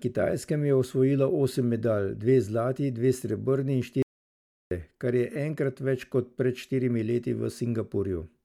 Kitajskem je osvojila osem medalj, dve zlati, dve srebrni in štiri kar je enkrat več kot pred štirimi leti v Singapurju.